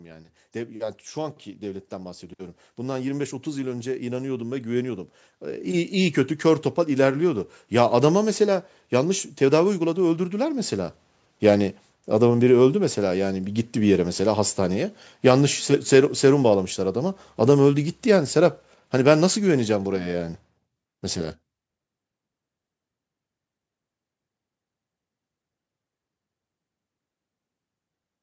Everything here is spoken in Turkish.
yani. Dev, yani şu anki devletten bahsediyorum. Bundan 25-30 yıl önce inanıyordum ve güveniyordum. E, İyi, iyi kötü kör topal ilerliyordu. Ya adama mesela yanlış tedavi uyguladı öldürdüler mesela. Yani adamın biri öldü mesela yani bir gitti bir yere mesela hastaneye. Yanlış se- ser- serum bağlamışlar adama. Adam öldü gitti yani Serap. Hani ben nasıl güveneceğim buraya yani mesela.